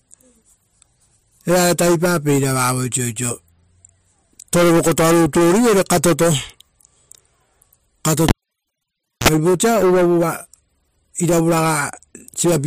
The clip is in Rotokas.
oisio tavitavipapeira torevokoto